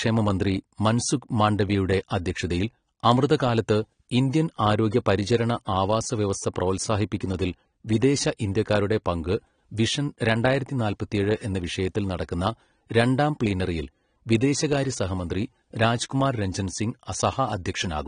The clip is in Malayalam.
മന്ത്രി മൻസുഖ് മാണ്ഡവ്യയുടെ അധ്യക്ഷതയിൽ അമൃതകാലത്ത്‌ ഇന്ത്യൻ ആരോഗ്യ പരിചരണ ആവാസവ്യവസ്ഥ പ്രോത്സാഹിപ്പിക്കുന്നതിൽ വിദേശ ഇന്ത്യക്കാരുടെ പങ്ക് വിഷൻ രണ്ടായിരത്തി നാല്പത്തിയേഴ് എന്ന വിഷയത്തിൽ നടക്കുന്ന രണ്ടാം പ്ലീനറിയിൽ വിദേശകാര്യ സഹമന്ത്രി രാജ്കുമാർ രഞ്ജൻ സിങ് സഹഅധ്യക്ഷനാകും.